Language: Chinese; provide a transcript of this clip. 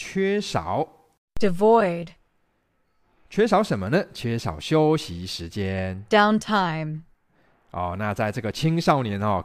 缺少，devoid。缺少什么呢？缺少休息时间。Downtime。哦，那在这个青少年哦，